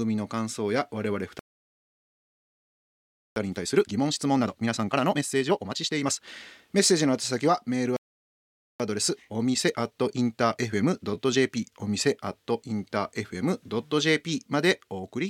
組の感想や我々二人に対する疑問質問など皆さんからのメッセージをお待ちしていますメッセージの宛先はメールアドレスお店アットインター FM.jp お店アットインター FM.jp までお送り